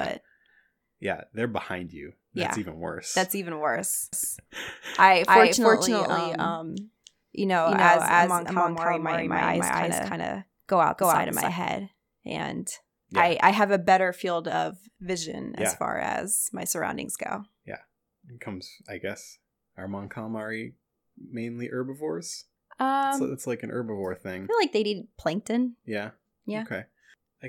But... Yeah. They're behind you. That's yeah. even worse. That's even worse. I fortunately, um, you know, as a Mon Calamari, my my eyes kind of go out the side of my head, and yeah. I I have a better field of vision as far as my surroundings go. Yeah, it comes. I guess are Mon Calamari mainly herbivores? Um, it's like an herbivore thing. I feel like they eat plankton. Yeah. Yeah. Okay. I